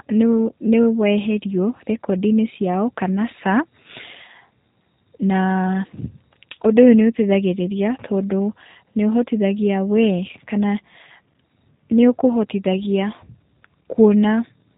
nĩweherio rekondi-inĩ ciao, kana ca, na ũndũ ũyũ nĩũteithagĩrĩria, tondũ nĩũhotithagia wee kana nĩũkũhotithagia kuona